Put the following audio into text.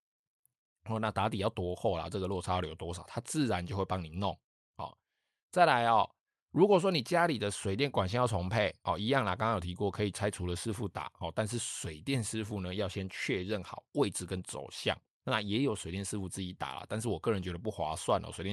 哦，那打底要多厚啦？这个落差留多少？他自然就会帮你弄好。再来哦。如果说你家里的水电管线要重配哦，一样啦，刚刚有提过，可以拆除的师傅打哦，但是水电师傅呢要先确认好位置跟走向。那也有水电师傅自己打了，但是我个人觉得不划算哦，水电